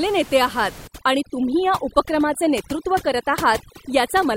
नेते आहात आणि तुम्ही या उपक्रमाचे नेतृत्व करत आहात याचा